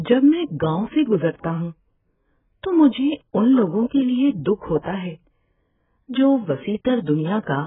جب میں گاؤں سے گزرتا ہوں تو مجھے ان لوگوں کے لیے دکھ ہوتا ہے جو وسیع تر دنیا کا